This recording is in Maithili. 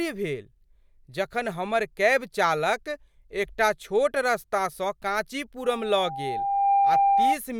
भेल जखन हमर कैब चालक एकटा छोट रस्तासँ काँचीपुरम लऽ गेल आ तीस